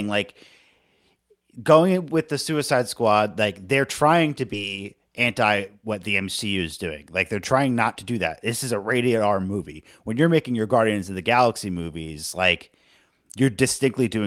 Like going with the Suicide Squad, like they're trying to the anti what the MCU is doing. Like they're trying not to do that. This is a rated R movie. When you're making your Guardians of the Galaxy movies, like you're distinctly doing